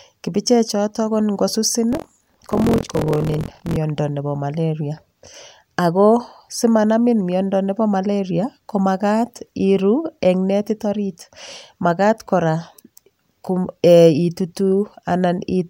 kibichechoto ko ngosusin ii, komuch kokonin miondo nebo malaria, ako simanamin miondo nebo malaria ko makat iru eng netit orit, makat kora um itutu anan itil